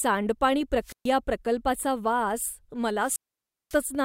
सांडपाणी प्रक्रिया प्रकल्पाचा वास मला